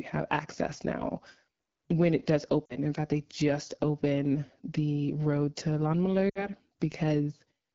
have access now when it does open in fact they just open the road to Landmannalaugar because